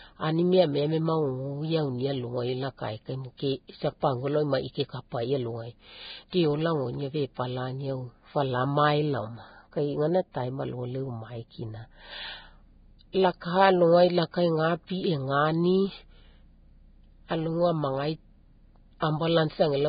Aunimai amegamega magogou eaunia alogai la kae kaimo isa pagua kekapai alogai, deo lagoinia fepalagainiau falamae laoma, kai gaina time alogai leu mae kina. La kaa alogai, la kaa egapi egani alogai amagai, ambulance agelao